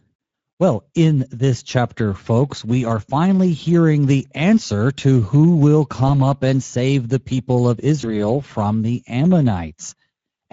Well, in this chapter, folks, we are finally hearing the answer to who will come up and save the people of Israel from the Ammonites.